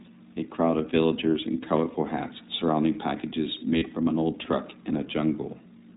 A crowd of villagers in colorful hats surrounding packages made from an old truck in a jungle.